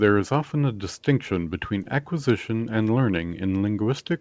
There is often a distinction between acquisition and learning in linguistic